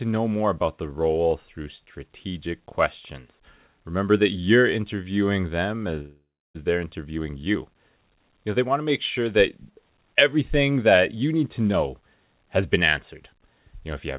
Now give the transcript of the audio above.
know more about the role through strategic questions. Remember that you're interviewing them as as they're interviewing you. You know, they want to make sure that everything that you need to know has been answered you know if you have